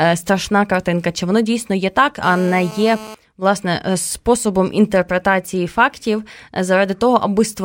е, страшна картинка? Чи воно дійсно є так, а не є власне е, способом інтерпретації фактів е, заради того, аби